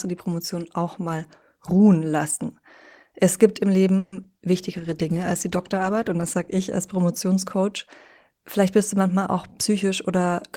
du die Promotion auch mal ruhen lassen. Es gibt im Leben wichtigere Dinge als die Doktorarbeit und das sage ich als Promotionscoach. Vielleicht bist du manchmal auch psychisch oder